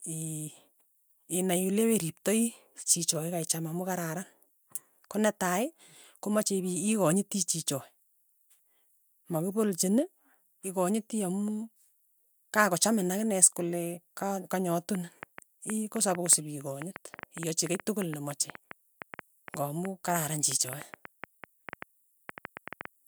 ii- iinai ileperiptai chichoe keicham amu kararan, konetai, komache ipi ikonyiti chichoe, makipolchin ikonyiti amu kakochamin akine is kole kan kany atunin, ii kosapos ipikonyit, iachi kiy tukul nemache, ng'amu kararan chichoe.